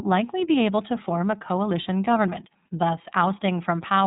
likely be able to form a coalition government, thus ousting from power